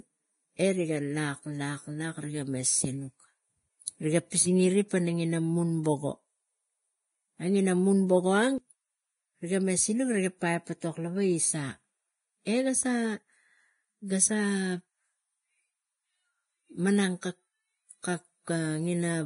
e riga lak, lak, lak e riga sinuk rig pising i ri pana ri mumbogo e ina mumbogo riga me sinuk e tang etok lava gi sang e ga sa, ga sa malang kak ina